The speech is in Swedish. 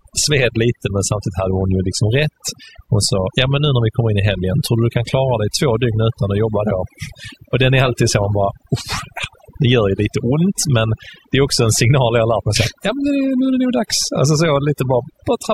sved lite men samtidigt hade hon ju liksom rätt. Hon sa, ja men nu när vi kommer in i helgen, tror du du kan klara dig två dygn utan att jobba då? Och den är alltid så man bara, det gör ju lite ont men det är också en signal jag har lärt mig. Så, ja men nu är det nog dags. Alltså så lite bara, bara trappa